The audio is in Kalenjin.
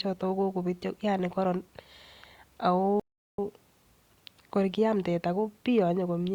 choton oko kopityo yani kororon ako kor kiam teta kopiyonye komie